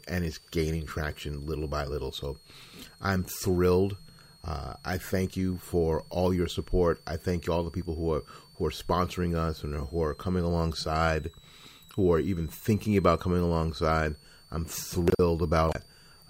and is gaining traction little by little. So I'm thrilled. Uh, I thank you for all your support. I thank all the people who are who are sponsoring us and who are coming alongside, who are even thinking about coming alongside. I'm thrilled about that.